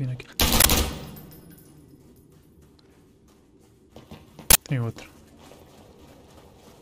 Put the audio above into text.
vindo aqui. Tem outro.